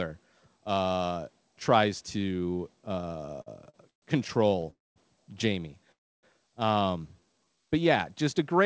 uh, tries to uh, control Jamie. Um, but yeah, just a great